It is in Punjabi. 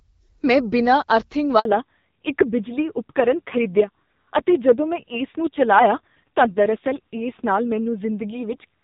ਮੈਂ ਬਿਨਾਂ ਅਰਥਿੰਗ ਵਾਲਾ ਇੱਕ ਬਿਜਲੀ ਉਪਕਰਨ ਖ਼ਰੀਦਿਆ ਅਤੇ ਜਦੋਂ ਮੈਂ ਇਸ ਨੂੰ ਚੱਲਾਇਆ ਤਾਂ ਦਰਾਅਸਲ ਇਸ ਨਾਲ ਮੈਨੂੰ ਜਿੰਦਗੀ ਵਿਚ